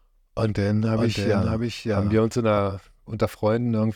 Und dann habe ich, ja, haben wir uns in der, unter Freunden irgendwie